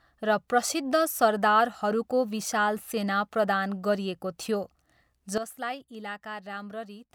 र प्रसिद्ध सरदारहरूको विशाल सेना प्रदान गरिएको थियो जसलाई इलाका राम्ररी